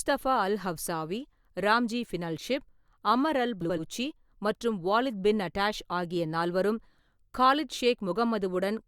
Mustafa al-Hawsawi, Ramzi Binalshibh, Ammar al-Baluchi மற்றும் Walid bin Attash ஆகிய நால்வரும் காலித் ஷேக் முகமதுவுடன்